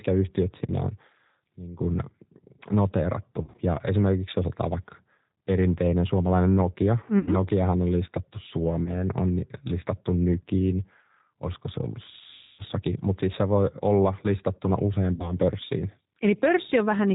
yhtiöt sinne on niin kuin noteerattu. Ja esimerkiksi jos otetaan vaikka – perinteinen suomalainen Nokia, mm niin Nokiahan on listattu Suomeen, on listattu Nykiin, olisiko se ollut Saksassakin, mutta siis se voi olla listattuna useampaan pörssiin. Eli pörssi on vähän niin